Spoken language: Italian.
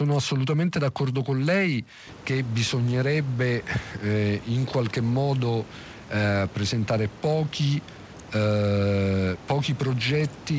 Sono assolutamente d'accordo con lei che bisognerebbe eh, in qualche modo eh, presentare pochi, eh, pochi progetti